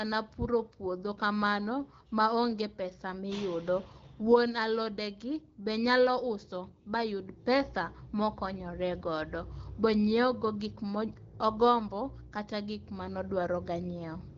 mana puro puodho kamano, ma onge pesa ma iyudo. Wuon alodegi be nyalo uso ba yud pesa ma okonyore godo. Ba onyiew go gik ma ogombo kata gik mane odwaro ga nyiewo.